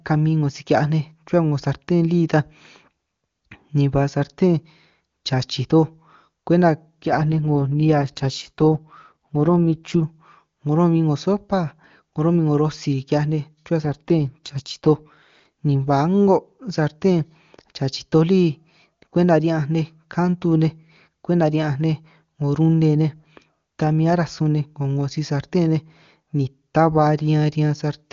kamin 'ngo si ki'hiaj nej chruhua 'ngo sarten lí ta, ni ba sarten chachij toj kwenta ki'hiaj nej 'ngo nihia chachij toj 'ngo ro'min chuj 'ngo ro'min 'ngo sopa, 'ngo ro'min 'ngo rosi ki'hiaj nej chuhua sarten chachij toj ni ba a'ngo sarten chachij toj lí, kwenta ri'ñanj nej kantu nej, kwenta ri'ñanj nej 'ngo rune nej, ta min aráj sun nej 'ngo 'ngo si-sarten nej, ni ta ba riñan riñan sarten.